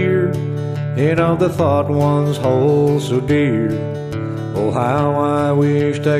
and of the thought ones hold so dear. Oh, how I wished I